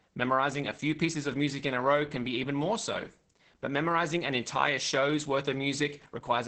Memorizing a few pieces of music in a row can be even more so. But memorizing an entire show's worth of music requires